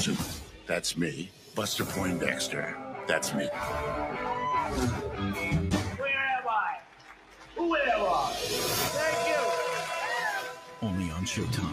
That's me. Buster Poindexter. That's me. Where am I? Who am I? Thank you. Only on Showtime,